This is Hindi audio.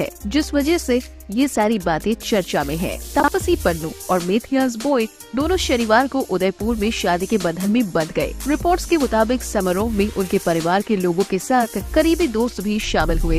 है जिस वजह ऐसी ये सारी बातें चर्चा में है तापसी पन्नू और मेथियाज बॉय दोनों शनिवार को उदयपुर में शादी के बंधन में बंध गए रिपोर्ट्स के मुताबिक समारोह में उनके परिवार के लोगों के साथ करीबी दोस्त भी शामिल हुए